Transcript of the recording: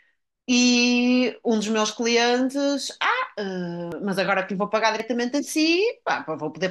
E um dos meus clientes, ah, eh, mas agora que lhe vou pagar diretamente a si, pá, pá, vou poder